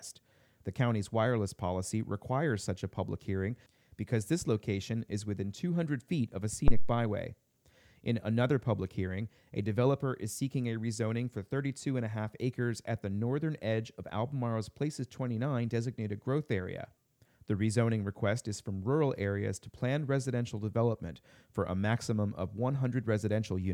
The county's wireless policy requires such a public hearing because this location is within 200 feet of a scenic byway. In another public hearing, a developer is seeking a rezoning for 32 and a half acres at the northern edge of Albemarle's Places 29 designated growth area. The rezoning request is from rural areas to planned residential development for a maximum of 100 residential